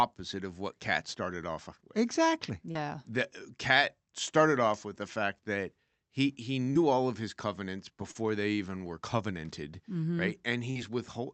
opposite of what Cat started off with. Exactly. Yeah. The Cat started off with the fact that – he he knew all of his covenants before they even were covenanted, mm-hmm. right? And he's withhold